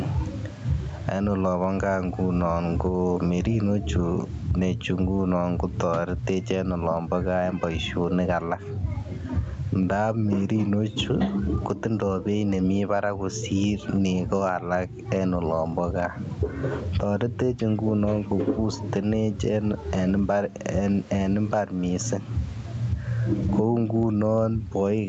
en olombo gaa ngunon ko merino chu nechu ngunon kotoretech en olombo gaa boisionik alak ndap merino chu kotindo beit nemii barak kosir nego alak en olombo gaa, toretech ngunon kobootenech en imbar missing, kouu ngunon boikab